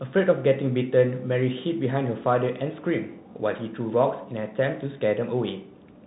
afraid of getting bitten Mary hid behind her father and scream while he threw rocks in an attempt to scare them away